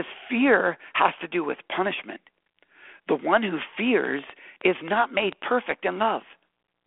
fear has to do with punishment. The one who fears is not made perfect in love.